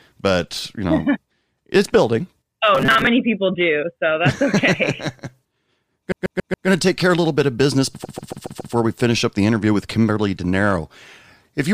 but you know, it's building. Oh, not many people do, so that's okay. Going to take care of a little bit of business before we finish up the interview with Kimberly De Niro. If you